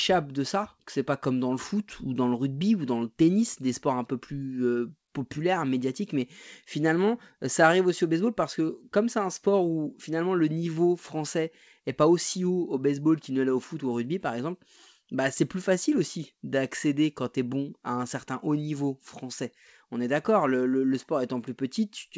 s'échappe de ça, que c'est pas comme dans le foot, ou dans le rugby, ou dans le tennis, des sports un peu plus populaire, médiatique, mais finalement, euh, ça arrive aussi au baseball parce que comme c'est un sport où finalement le niveau français est pas aussi haut au baseball qu'il ne l'est au foot ou au rugby par exemple, bah c'est plus facile aussi d'accéder quand t'es bon à un certain haut niveau français. On est d'accord, le, sport étant plus petit,